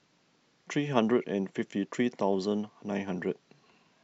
three hundred and fifty three thousand nine hundred